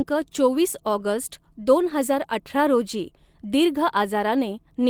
चोवीस ऑगस्ट दोन हजार अठरा रोजी दीर्घ आजाराने